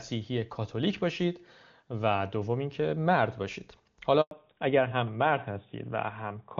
مسیحی کاتولیک باشید و دوم اینکه مرد باشید حالا اگر هم مرد هستید و هم